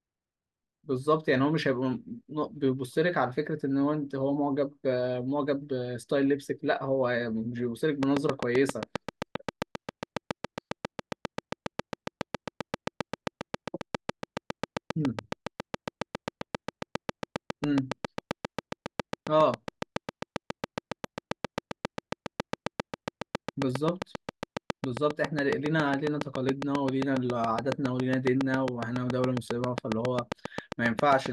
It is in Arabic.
بالظبط يعني هو مش هيبقى م- بيبص لك على فكره ان هو انت هو معجب آه، معجب بستايل لبسك لا هو مش بيبص لك بنظره كويسه امم امم اه بالظبط بالظبط احنا لينا لينا تقاليدنا ولينا عاداتنا ولينا ديننا واحنا دولة مسلمة فاللي هو ما ينفعش